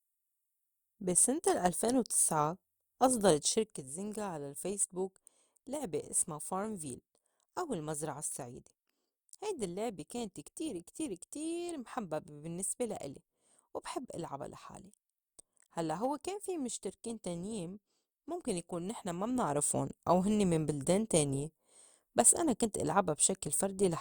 بي سنة الألفين وتسعة أصدرت شركة zynga على الفايسبوك لعبة إسما farm ville أو المزرعة السّعيدة هيدي اللّعبة كانت كتير كتير كتير محبّبة بالنّسبة لإلي وبحب إلعبا لحالي، هلّأ هوّ كان في مِشتركين تانين مُمكن نكون نحن ما منعرفُن أو هنّي من بلدان تانية بس أنا كنت إلعبا بشكل فردي